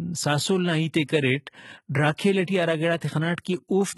ساسول نا ہیتے کریٹ ڈھراکیل ٹی ہرا گڑاتے خناٹ کہ اوفتے